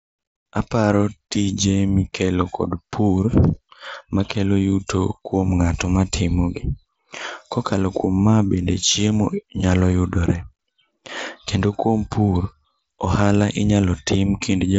Aparo tije mikelo kod pur makelo yuto kuom ng'ato matimogi. Kokalo kuom ma bende chiemo nyalo yudore kendo kuom pur ohala inyalo tim kind